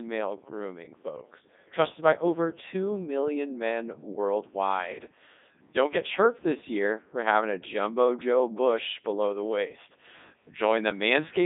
male grooming, folks trusted by over 2 million men worldwide. Don't get chirped this year. We're having a Jumbo Joe Bush below the waist. Join the Manscaped